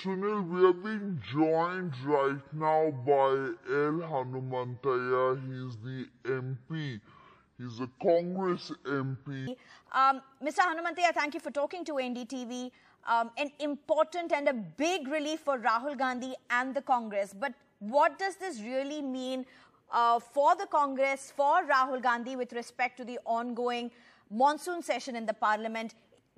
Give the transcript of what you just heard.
Sunil, we are being joined right now by L. Hanumanthaiah. He's the MP. He's a Congress MP. Um, Mr. Hanumanthaiah, thank you for talking to NDTV. Um, an important and a big relief for Rahul Gandhi and the Congress. But what does this really mean uh, for the Congress, for Rahul Gandhi, with respect to the ongoing monsoon session in the parliament?